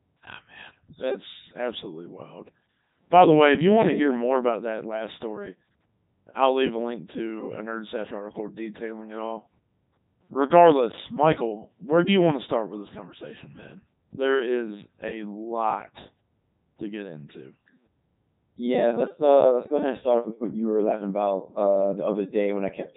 Oh man, that's absolutely wild. By the way, if you want it to hear is. more about that last story, I'll leave a link to a Nerd article detailing it all. Regardless, Michael, where do you want to start with this conversation, man? There is a lot to get into. Yeah, let's uh let's go ahead and start off with what you were laughing about uh the other day when I kept